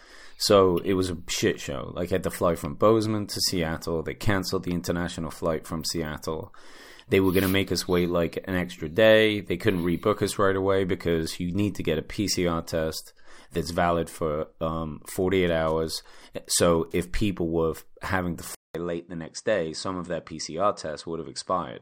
so it was a shit show like i had to fly from bozeman to seattle they canceled the international flight from seattle they were going to make us wait like an extra day they couldn't rebook us right away because you need to get a pcr test that's valid for um, 48 hours. So if people were having to fly late the next day, some of their PCR tests would have expired.